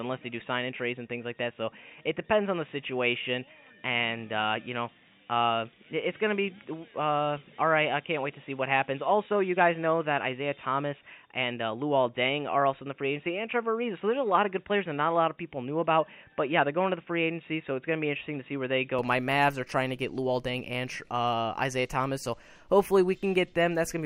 unless they do sign entries trades and things like that so it depends on the situation and uh, you know uh, it's going to be uh, all right. I can't wait to see what happens. Also, you guys know that Isaiah Thomas and uh, Luol Deng are also in the free agency, and Trevor Ariza. So there's a lot of good players that not a lot of people knew about. But yeah, they're going to the free agency, so it's going to be interesting to see where they go. My Mavs are trying to get Luol Deng and uh, Isaiah Thomas, so hopefully we can get them. That's going to